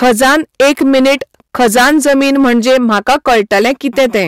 खजान एक मिनीट खजान जमीन म्हणजे म्हाका कळटलें कितें तें